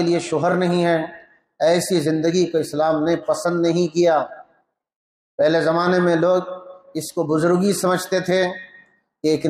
لیے شوہر نہیں ہے ایسی زندگی کو اسلام نے پسند نہیں کیا پہلے زمانے میں لوگ اس کو بزرگی سمجھتے تھے کہ ایک